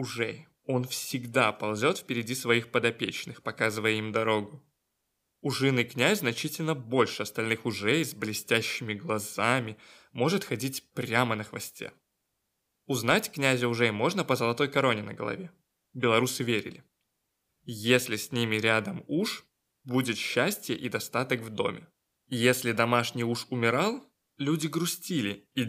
ужей. Он всегда ползет впереди своих подопечных, показывая им дорогу. Ужиный князь значительно больше остальных ужей с блестящими глазами, может ходить прямо на хвосте. Узнать князя ужей можно по золотой короне на голове. Белорусы верили. Если с ними рядом уж, будет счастье и достаток в доме. Если домашний уж умирал, Люди грустили и